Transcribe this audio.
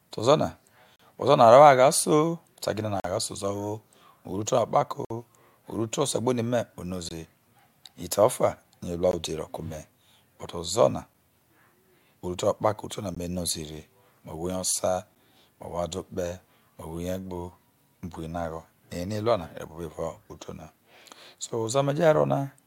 oto ozo na ozo na wo agha aso me ta gine no ozo na agha so ozo wo uruto ose gbe oni me onoze ite oja yo elua ide ro ke ome but ozo na uruto ho okpako uruto na me no ze me owho iye isa me who ado kpe me owho iye-egbo me owho inagho ere elua na ere wvai uruto na si ozo me je ro na